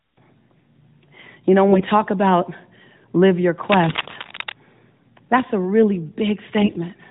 You know, when we talk about live your quest, that's a really big statement.